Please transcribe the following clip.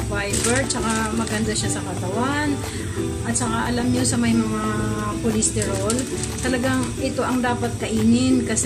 sa fiber. Tsaka maganda siya sa katawan. At saka alam nyo sa may mga cholesterol, talagang ito ang dapat kainin.